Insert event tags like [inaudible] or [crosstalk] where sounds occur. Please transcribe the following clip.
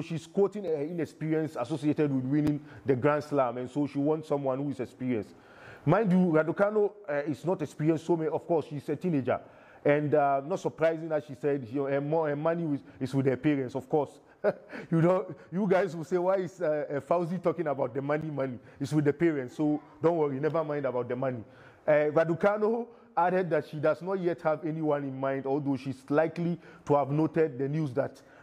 she's quoting her inexperience associated with winning the Grand Slam, and so she wants someone who is experienced. Mind you, Raducanu uh, is not experienced, so many, of course, she's a teenager. And uh, not surprising that she said you know, her, her money is, is with her parents, of course. [laughs] you know, you guys will say, why is uh, uh, Fauzi talking about the money, money? It's with the parents, so don't worry, never mind about the money. Uh, Raducanu added that she does not yet have anyone in mind, although she's likely to have noted the news that